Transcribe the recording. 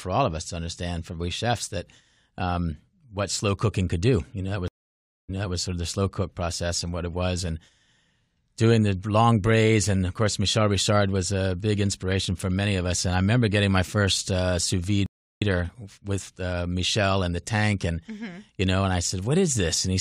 for all of us to understand for we chefs that um, what slow cooking could do. You know, that was sort of the slow cook process and what it was, and doing the long braids. And of course, Michel Richard was a big inspiration for many of us. And I remember getting my first uh, sous vide meter with uh, Michel and the tank, and mm-hmm. you know, and I said, "What is this?" And he